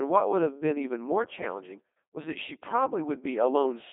what would have been even more challenging was that she probably would be alone